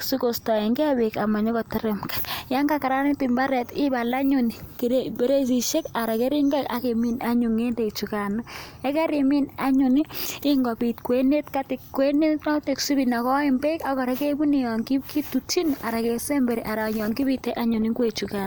sikostagei beek, yaan kakokararanit mbaret, ibaal anyon keringonik akimiin anyon ng'endeek chugain yegarimin anyon ii, ingobiit kwenet sibinagen beek akorakebune yaan kitutchin ana kesemberi ana yakisute ng'endeek chugain